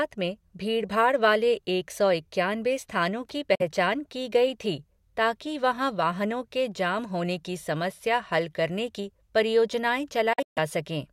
में भीड़ भाड़ वाले एक सौ इक्यानबे स्थानों की पहचान की गई थी, ताकि वहाँ वाहनों के जाम होने की समस्या हल करने की परियोजनाएँ चलाई जा सकें।